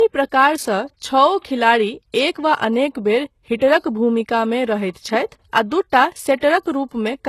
प्रकारसँ छओ खिलाड़ी एक वा अनेक बेर हिटरक भूमिकामे रहैत छथि आ दूटा सेटरक रूपमे